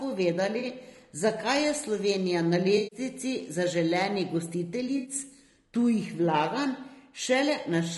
povedali, zakaj je Slovenija na lestvici zaželenih gostiteljic tujih vlaganj šele na